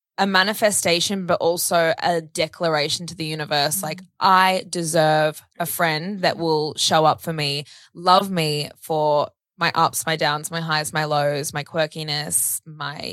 a manifestation, but also a declaration to the universe like, mm-hmm. I deserve a friend that will show up for me, love me for my ups, my downs, my highs, my lows, my quirkiness, my